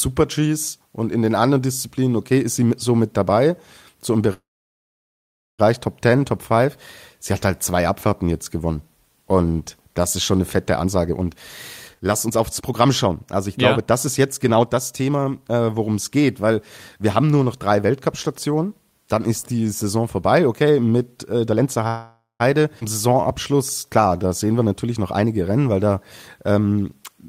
Super-Gs und in den anderen Disziplinen, okay, ist sie so mit dabei, so im Bereich Top 10, Top 5. Sie hat halt zwei Abfahrten jetzt gewonnen. Und das ist schon eine fette Ansage. Und lass uns aufs Programm schauen. Also ich glaube, ja. das ist jetzt genau das Thema, äh, worum es geht, weil wir haben nur noch drei Weltcup-Stationen. Dann ist die Saison vorbei, okay, mit äh, der Lenzer Heide Saisonabschluss. Klar, da sehen wir natürlich noch einige Rennen, weil da ähm,